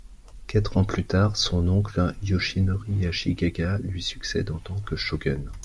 Quatre ans plus tard, son oncle Yoshinori Ashikaga lui succède en tant que shogun.